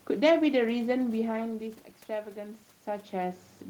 could that be the reason behind this extravagance such as the